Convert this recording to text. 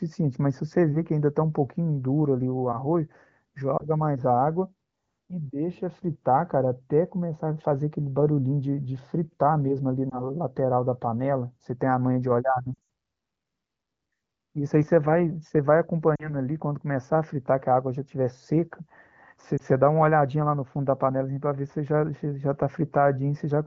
suficiente, mas se você vê que ainda tá um pouquinho duro ali o arroz, joga mais água e deixa fritar, cara, até começar a fazer aquele barulhinho de, de fritar mesmo ali na lateral da panela. Você tem a manha de olhar, né? Isso aí você vai, você vai acompanhando ali quando começar a fritar, que a água já estiver seca. Você dá uma olhadinha lá no fundo da panela assim, para ver se já, se já tá fritadinho, se já